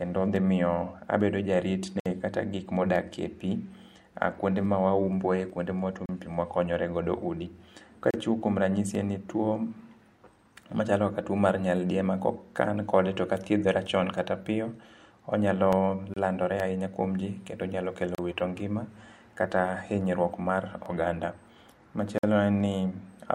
kendo dhi miyo abedo jarit ne kata gik modakie pii, kuonde ma wauombo e,kuonde ma watuome pii ma wakonyore godo e udi. Kachiwo kuom ranyisini en ni tuo machalo kaka tuo mar nyaldiema, kokal kode to ok athiedhora chon kata piyo onyalo landore ahinya kuom jii kendo nyalo kelo wito ngima kata hinyruok mar oganda. Machielo en ni